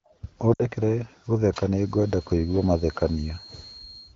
ũndekere gũtheka nigwenda kũigua mathekania